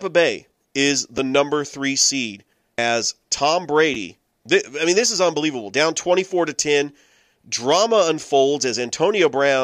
Bay is the number three seed as Tom Brady Th- I mean, this is unbelievable. Down 24 to 10. Drama unfolds as Antonio Brown